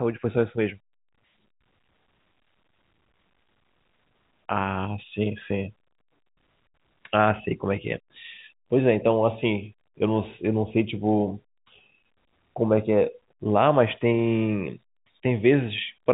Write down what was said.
saúde foi só isso mesmo? Ah, sim, sim. Ah, sei como é que é. Pois é, então, assim, eu não, eu não sei, tipo, como é que é lá, mas tem, tem vezes, por